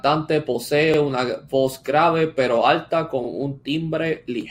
cantante posee una voz grave, pero alta, con un timbre